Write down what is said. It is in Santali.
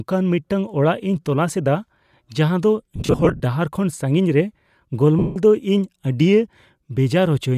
ᱱᱚᱝᱠᱟᱱ ᱢᱤᱫᱴᱟᱝ ᱚᱲᱟᱜ ᱤᱧ ᱛᱚᱞᱟᱥ ᱮᱫᱟ ᱡᱟᱦᱟᱸᱫᱚ ᱡᱚᱦᱚᱲ ᱰᱟᱦᱟᱨ ᱠᱷᱚᱱ ᱥᱟᱹᱜᱤᱧ ᱨᱮ ᱼ ᱜᱳᱞᱢᱟᱞ ᱫᱚ ᱤᱧ ᱟᱹᱰᱤᱭ ᱵᱮᱡᱟᱨ ᱦᱚᱪᱚᱧᱟ